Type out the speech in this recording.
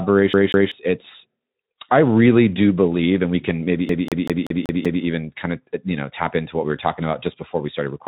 collaborations, it's I really do believe, and we can maybe even kind of you know tap into what we were talking about just before we started recording,